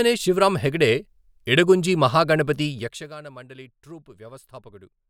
Shivarama Hegde, Idagunji Mahaganapati Yakshagana Mandali troupe వ్యవస్థాపకుడు,